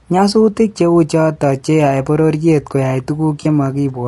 Nyasutik cheuchoto cheyaei bororiet koyai tuguuk chekimakibwotchin